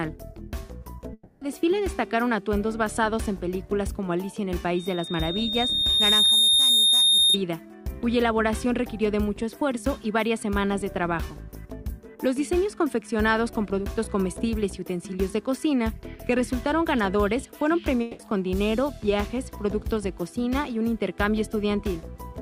desfile destacaron atuendos basados en películas como Alicia en el País de las Maravillas, Naranja Mecánica y Frida, cuya elaboración requirió de mucho esfuerzo y varias semanas de trabajo. Los diseños confeccionados con productos comestibles y utensilios de cocina, que resultaron ganadores, fueron premiados con dinero, viajes, productos de cocina y un intercambio estudiantil.